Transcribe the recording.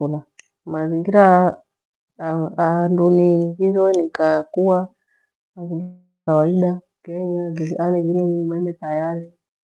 mathingira ha- handu nighiriwe nikakua ni mathingira kawaida kenyi haleghire umeme tayare